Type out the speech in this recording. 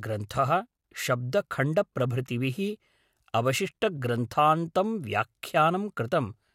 शब्दखण्डप्रभृतिः अवशिष्टग्रन्थान्तं व्याख्यानं कृतं